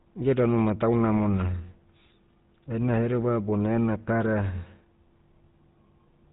ia danu ma tau namona. Ena hereva bona ena kara-